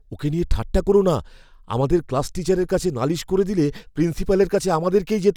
ওকে নিয়ে ঠাট্টা করো না। আমাদের ক্লাস টিচারের কাছে নালিশ করে দিলে প্রিন্সিপালের কাছে আমাদেরকেই যেতে